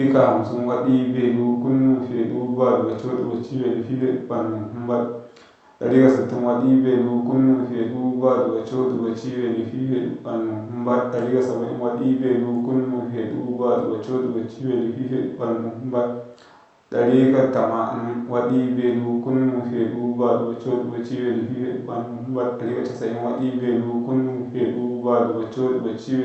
ɗ i, belu. kunnu, fe ɗ u, ba ɗ u, baco ɗ i baci ნelu fi fe ɗ u, ნannan mba ɗ u Dicca ka sitin. wa ɗ ibelu, kunnu fe ɗ u' ba ɗ u' baco ɗ i, baci ნelu fi fe ɗ u ნannanu' mba ɗ, Dicca ka sabain wa ɗ i belu, kunnu, fe ɗ u ba ɗ u baco ɗ i baci ნelu, fife ɗ u, ნannu mba ɗ Dicca ka tamanin. wa ɗ i belu, kunnu, fe ɗ u, ba ɗ u, baco ɗ i baci ნelu fi fe ɗ u ნannu mba ɗ Dicca ka casa ina wa ɗ i belu kunnu fe ɗ u ba ɗ u baca ɗ i baci